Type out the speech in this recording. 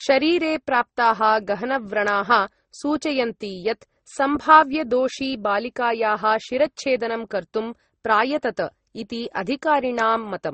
शरीरे प्राप्ताः गहनव्रणाः सूचयन्ति यत् संभाव्य दोषी बालिकायाः शिरच्छेदनं कर्तुं प्रायतत, इति अधिकारिणाम् मतम्।